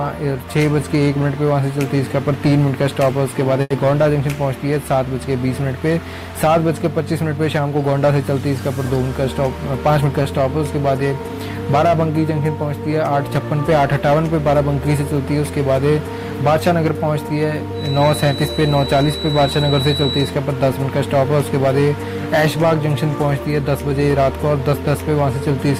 छः बज के एक मिनट पे वहाँ से चलती है इसका पर तीन मिनट का स्टॉप है उसके बाद एक गोंडा जंक्शन पहुँचती है सात बज के बीस मिनट पे सात बज के पच्चीस मिनट पे शाम को गोंडा से चलती है इसका पर दो मिनट का स्टॉप पाँच मिनट का स्टॉप है उसके बाद ये बाराबंकी जंक्शन पहुंचती है आठ छप्पन पे आठ अट्ठावन पे बाराबंकी से चलती है उसके बाद बादशाह नगर पहुँचती है नौ सैंतीस पे नौ चालीस पे बादशाह नगर से चलती है इसके ऊपर दस मिनट का स्टॉप है उसके बाद ऐशबाग जंक्शन पहुँचती है दस बजे रात को और दस दस पे वहाँ से चलती है